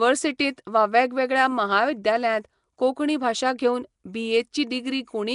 युनिवर्सिटींत वा वेगवेगळ्या महाविद्यालयांत कोंकणी भाशा घेऊन बी. ए.ची डिग्री कोणींय